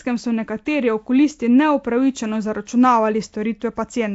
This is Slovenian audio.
so nekateri okulisti neupravičeno zaračunavali storitve pacientom.